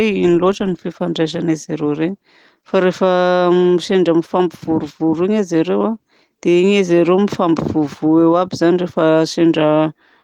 hoe ino loatra ny fifandraisan'i zareo reny fa rehefa sendra mifampivorivory iny zareo a dia iny zareo mifampivovoa eo aby zany rehefa sendra